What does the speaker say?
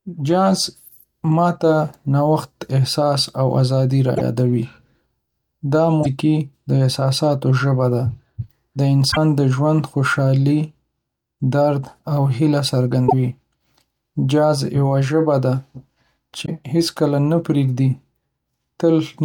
جاز ما ته نوښت، احساس، او ازادي رايادوي. دا موسیقي د احساساتو ژبه ده. د انسان د ژوند خوشحالي، درد، او هیله څرګندوي. جاز یوه ژبه ده چې هیڅکله نه پرېږي، تل